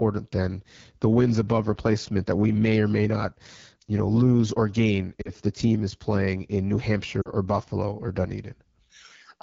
important than the wins above replacement that we may or may not, you know, lose or gain if the team is playing in New Hampshire or Buffalo or Dunedin.